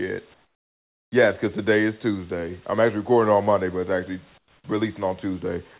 shit. Yes, because today is Tuesday. I'm actually recording on Monday, but it's actually releasing on Tuesday.